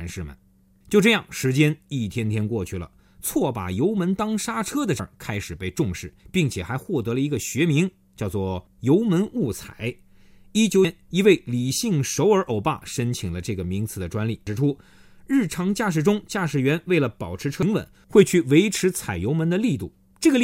士们。就这样，时间一天天过去了，错把油门当刹车的这儿开始被重视，并且还获得了一个学名，叫做“油门误踩”。一九年，一位李姓首尔欧巴申请了这个名词的专利，指出。日常驾驶中，驾驶员为了保持车平稳，会去维持踩油门的力度。这个力